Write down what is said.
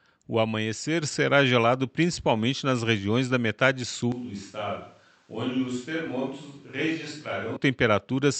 O amanhecer será gelado principalmente nas regiões da metade sul do estado, onde os termômetros registrarão temperaturas